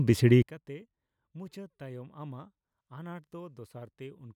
ᱵᱤᱥᱲᱤ ᱠᱟᱛᱮᱜ ᱢᱩᱪᱟᱹᱫ ᱛᱟᱭᱚᱢ ᱟᱢᱟᱜ ᱟᱱᱟᱴ ᱫᱚ ᱫᱚᱥᱟᱨᱛᱮ ᱩᱱᱠᱩ